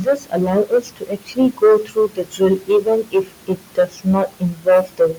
allow us to actually go through the drill even if it does not involve the